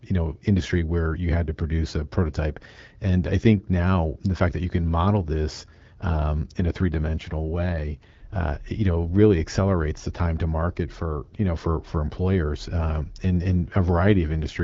you know industry where you had to produce a prototype. And I think now the fact that you can model this um, in a three dimensional way uh, you know, really accelerates the time to market for you know for for employers um, in in a variety of industries,